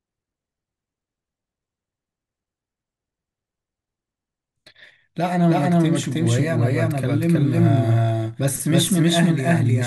لا انا ما بكتمش جوايا انا بتكلم آه، بس مش من اهلي يعني مش